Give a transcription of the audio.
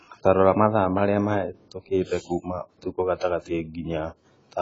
Ta rora mathaa marĩa mahĩtũkĩte kuuma ũtukũ gatagatĩ nginya